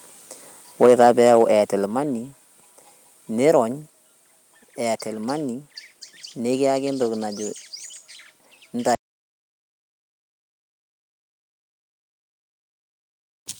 ore taa peyau airtel money nirony airtel money nekiyaki entoki najo inta